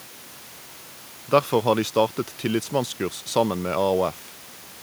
Derfor har de startet tillitsmannskurs sammen med AOF.